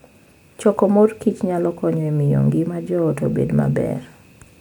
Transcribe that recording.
Choko mor kich nyalo konyo e miyo ngima joot obed maber.